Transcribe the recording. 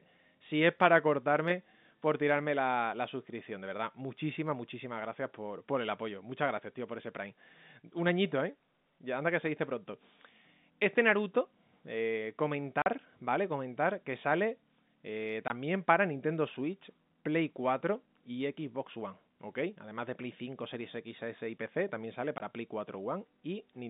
si es para acortarme por tirarme la, suscripción, de verdad. Muchísimas, muchísimas gracias por, el apoyo. Muchas gracias, tío, por ese Prime. Un añito, ¿eh? Ya anda que se dice pronto. Este Naruto, eh, comentar, ¿vale? Comentar que sale eh, también para Nintendo Switch, Play 4 y Xbox One. ¿ok? Además de Play 5, Series X, S y PC, también sale para Play 4 One y